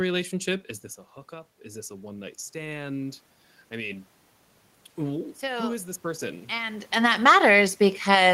relationship? Is this a hookup? Is this a one night stand? I mean, so, who is this person? And and that matters because